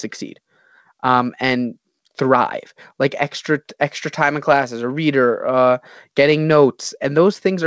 succeed um, and thrive. Like extra extra time in classes, a reader, uh, getting notes, and those things are